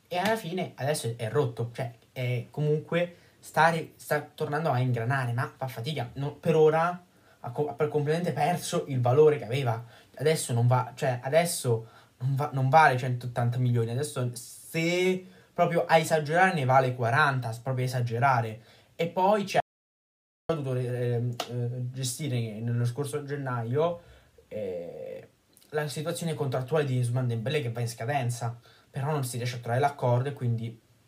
E alla fine adesso è rotto, cioè è comunque stare, sta tornando a ingranare, ma fa fatica. No, per ora ha, co- ha completamente perso il valore che aveva. Adesso non va, cioè adesso non, va, non vale 180 milioni, adesso se proprio a esagerare ne vale 40, proprio a esagerare. E poi c'è Barcellona ha dovuto ehm, eh, gestire nello scorso gennaio eh, la situazione contrattuale di Usman Dembélé che va in scadenza, però non si riesce a trovare l'accordo e quindi